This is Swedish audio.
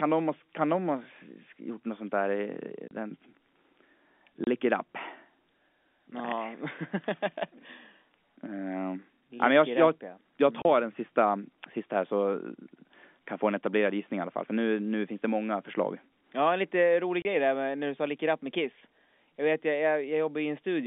kan de, kan de ha gjort något sånt där i den? Lick it up. Ja. uh, men jag, jag, jag tar den mm. sista, sista här så kan få en etablerad gissning i alla fall. För nu, nu finns det många förslag. Ja, en lite rolig grej där när du sa Lick it up med Kiss. Jag vet, jag, jag, jag jobbade i en studio